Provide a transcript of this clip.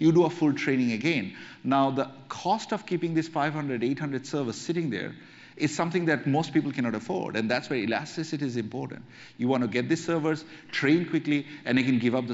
You do a full training again. Now, the cost of keeping this 500, 800 servers sitting there is something that most people cannot afford. And that's where elasticity is important. You want to get these servers, train quickly, and you can give up the